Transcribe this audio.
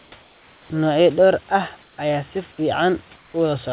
Noocyo dhowr ah ayaa si fiican u wada